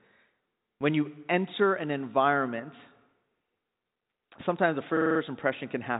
When you enter an environment, sometimes a first impression can happen